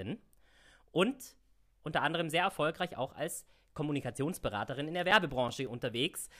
und unter anderem sehr erfolgreich auch als Kommunikationsberaterin in der Werbebranche unterwegs